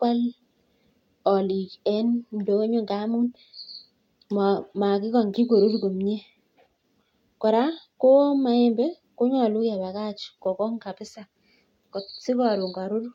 olik en indonyo indamun makingokyi korur komie kora ko moembe komoche kokong jjabisa asikorun korur